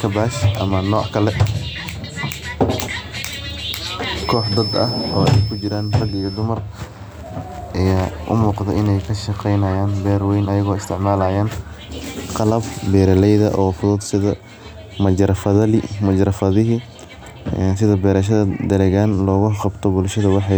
ama noc kale oo iskugu jiran rag iyo dumar aya umuqdaa in ee kashaqeynayan ber weyn iyaga oo istcmalayan qalabka beera leyda sitha majarafka sitha beerashada dalagan logu qabto bulshaada waxee